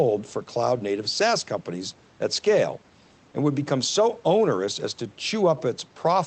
sold for cloud native SaaS companies at scale and would become so onerous as to chew up its profits